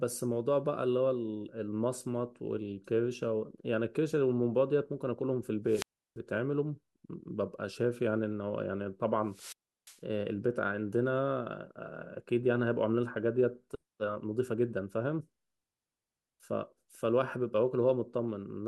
بس موضوع بقى اللي هو ال- المصمت والكرشة و... يعني الكرشة والممبار ديت ممكن أكلهم في البيت بيتعملوا م- ببقى شايف يعني إن هو يعني طبعا آه، البيت عندنا آه، أكيد يعني هيبقوا عاملين الحاجات ديت آه، نظيفة جدا فاهم ف... فالواحد بيبقى واكل وهو مطمن إنما